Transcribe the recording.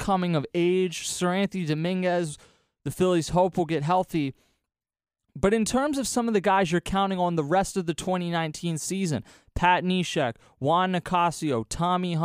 coming of age. Seranthony Dominguez the Phillies hope will get healthy. But in terms of some of the guys you're counting on the rest of the 2019 season, Pat Neshek, Juan Nicasio, Tommy